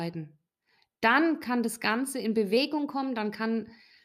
entscheiden. Dann kann das Ganze in Bewegung kommen, dann kann